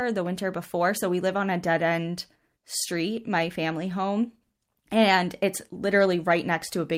the winter before. So we live on a dead end street, my family home. And it's literally right next to a big